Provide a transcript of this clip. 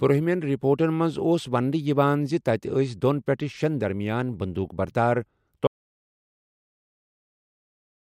برٛونٛہہ مِٮ۪ن رپورٹَن منٛز اوس وننہٕ یِوان زِ تَتہِ ٲس دۄن پیٹھٕ شیٚن درمیان بندوق بردار،